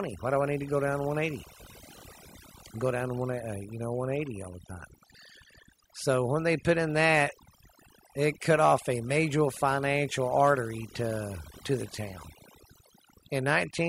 Why do I need to go down 180? Go down to one, uh, you know, 180 all the time. So when they put in that, it cut off a major financial artery to to the town. In